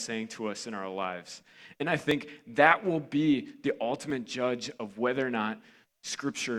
saying to us in our lives. And I think that will be the ultimate judge of whether or not scripture